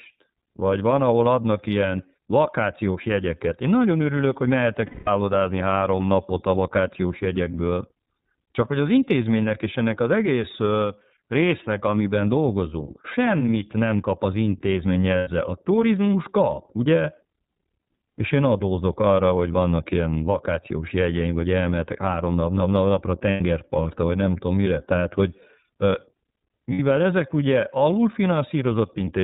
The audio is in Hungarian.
vagy van, ahol adnak ilyen vakációs jegyeket. Én nagyon örülök, hogy mehetek szállodázni három napot a vakációs jegyekből. Csak hogy az intézménynek és ennek az egész résznek, amiben dolgozunk, semmit nem kap az intézmény ezzel. A turizmus kap, ugye? És én adózok arra, hogy vannak ilyen vakációs jegyeim, vagy elmehetek három nap, nap, nap napra tengerpartra, vagy nem tudom mire. Tehát, hogy mivel ezek ugye alulfinanszírozott